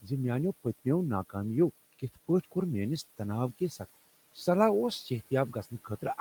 زِ میانیو پٔتمیو ناکٲمیو کِتھ پٲٹھۍ کوٚر میٲنس تناو کس سطحس صلاح اوس صحت یاب گژھنہٕ خٲطرٕ